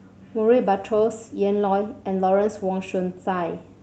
Murray Buttrose Ian Loy and Lawrence Wong Shyun Tsai